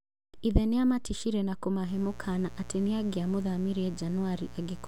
Ithe nĩamatishire na kũmahe mũkana atĩ nĩangĩamũthamirie Januari angĩkorwo